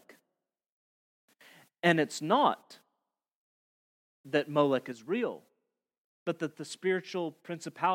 And it's not that Molech is real, but that the spiritual principalities